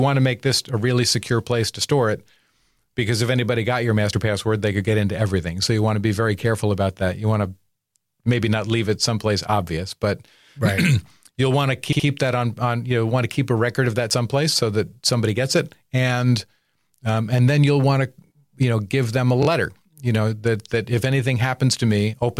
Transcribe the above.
want to make this a really secure place to store it because if anybody got your master password, they could get into everything. So you want to be very careful about that. You want to maybe not leave it someplace obvious, but right. you'll want to keep that on on you know, want to keep a record of that someplace so that somebody gets it, and um, and then you'll want to you know give them a letter. You know that that if anything happens to me, open